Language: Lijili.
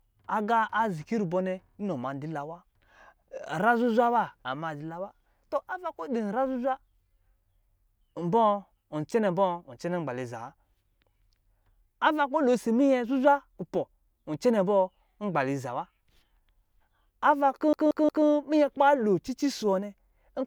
aga a ziki rubā nɛ inā ma diila wa, ra zuzwa wa, an ma dila wa, tā ava kɔ̄ din ra zuzwa, mbɔ̄?! Ɔ̄ cɛnɛ mbɔ̄, ɔ̄ cɛnɛ ngbaliza wa. Ava kā loo si minyɛ zuzwa kupɔ̄, wā cɛnɛ bāā, ngbaliza wa. Ava kɔ̄ minyɛ kuba loo cici! Isi wā nɛ, nkɛ